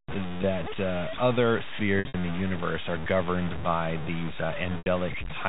that uh, other spheres in the universe are governed by these uh, angelic type